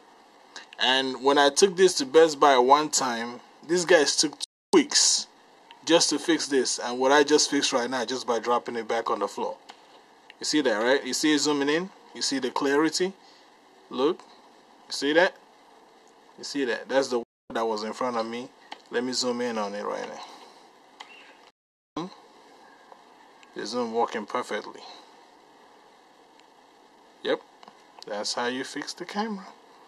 And when I took this to Best Buy one time, these guys took weeks just to fix this and what I just fixed right now just by dropping it back on the floor. You see that, right? You see it zooming in? You see the clarity? Look. You see that? You see that? That's the that was in front of me. Let me zoom in on it right now. zoom? The zoom working perfectly. Yep. That's how you fix the camera.